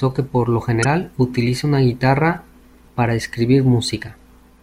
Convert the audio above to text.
que por lo general utiliza una guitarra para escribir música.